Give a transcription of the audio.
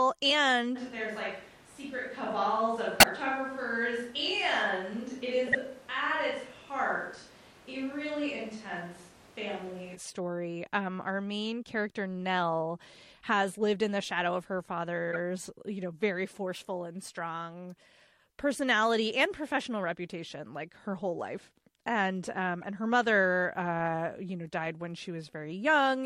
And there's like secret cabals of cartographers. And it is at its heart a really intense family story. Um, our main character Nell has lived in the shadow of her father's, you know, very forceful and strong personality and professional reputation, like her whole life. And um, and her mother, uh, you know, died when she was very young